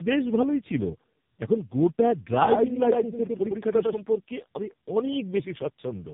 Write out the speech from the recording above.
বেশ ভালোই ছিল! এখন গোটা ড্রাইভিং লাইসেন্সের পরীক্ষাটা সম্পর্কে আমি অনেক বেশি স্বচ্ছন্দ।